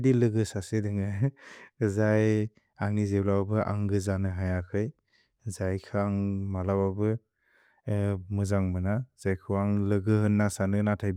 ल्ग् ससे दुन्ग। अ इ अन्ग् निजिब्लौ ब अन्ग् गिजने हय कुअ इ। अ इ क अन्ग् मलौ ब ब मुजन्ग्ब न। अ इ कुअ अन्ग् ल्ग् होन सने न त इ